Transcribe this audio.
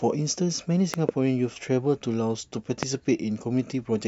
for instance many Singaporean youths travel to Laos to participate in community projects